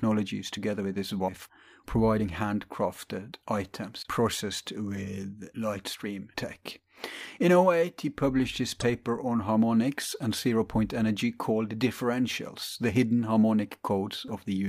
Technologies together with his wife, providing handcrafted items processed with Lightstream tech. In 08, he published his paper on harmonics and zero point energy called Differentials, the hidden harmonic codes of the